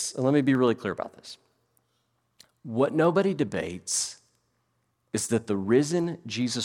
and let me be really clear about this what nobody debates is that the risen Jesus